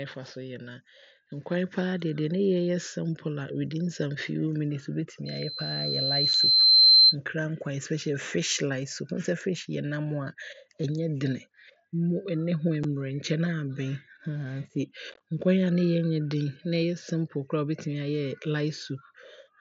yɛfa so yɛ no a, nkwan paa deɛ nea ne yɛ yɛ simple a within some few minutes wobɛtumi aayɛ paa yɛ light soup, nkraa nkwan especially fish light soup. Wohu sɛ fish yɛ nam a ɛnnyɛ den ne ho ɛɛmerɛ, ɛnkyɛ na aben nti nkwan a ne yɛ nnyɛ den na ɛyɛ simple koraa wobɛtumi aayɛ ɛyɛ light soup